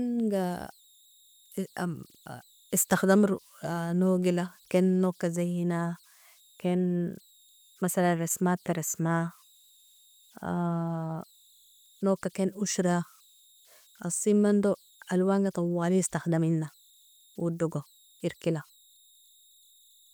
Alwanga istakhdamro nogila ken nogka zeina, ken masalan rasmata resma nogka ken oshra, asi mando alwanga tawali istakhdamina udogo irkila.